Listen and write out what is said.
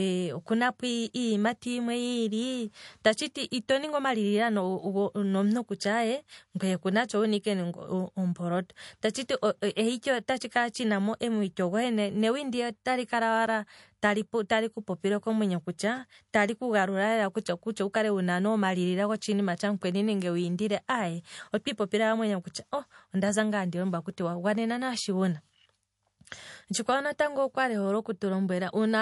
okuna po iiyimati yimwe yiili, ngweye ito ningi oma lilila kutya ngwee kunatsha owuna ike omboloto, ta tshiti ota tshikala wala tshina omwiityo ngwiya, newi lyohe otali kala wala tali ku lilile, tali ku popile komwenyo kutya, tali ku galula lela ku kale wuna omalilila notshinima tshamukweni nenge wiindile aye, otwii popile momwenyo kutya, ondaza ngaa andi lombwelwa kutya gwanenwa naashi wuna, otshikwawo natango okwali ehole okutu lombwela, uuna